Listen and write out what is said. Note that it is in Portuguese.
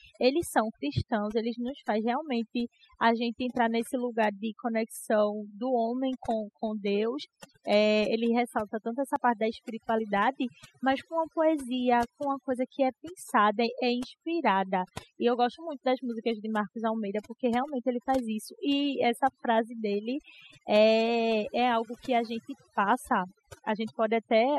eles são cristãos, eles nos faz realmente a gente entrar nesse lugar de conexão do homem com, com Deus. É, ele ressalta tanto essa parte da espiritualidade, mas com a poesia, com a coisa que é pensada, é é inspirada. E eu gosto muito das músicas de Marcos Almeida, porque realmente ele faz isso. E essa frase dele é, é algo que a gente passa. A gente pode até